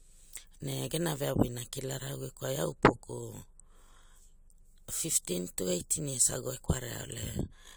ne gena veavu na kilara au geku ai au upuku fiftin ta eitin hies ago e kwarea ole